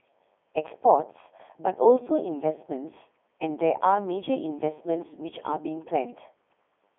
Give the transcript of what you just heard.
exports but also investments and there are major investments which are being planned